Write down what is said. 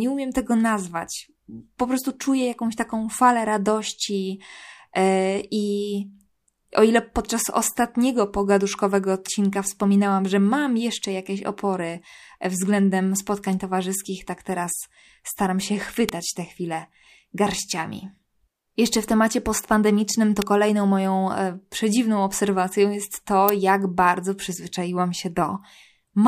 nie umiem tego nazwać po prostu czuję jakąś taką falę radości e, i o ile podczas ostatniego pogaduszkowego odcinka wspominałam, że mam jeszcze jakieś opory względem spotkań towarzyskich, tak teraz staram się chwytać te chwile garściami. Jeszcze w temacie postpandemicznym to kolejną moją e, przedziwną obserwacją jest to, jak bardzo przyzwyczaiłam się do